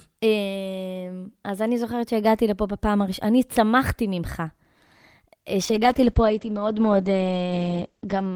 אמ, אז אני זוכרת שהגעתי לפה בפעם הראשונה, אני צמחתי ממך. כשהגעתי אה, לפה הייתי מאוד מאוד אה, גם